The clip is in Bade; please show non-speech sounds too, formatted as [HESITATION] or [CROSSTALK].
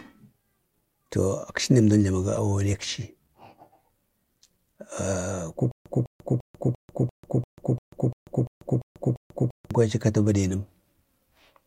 To akchine əmdau jlamago awen ɗekchi. [HESITATION] kwaya achi Baɗenəm.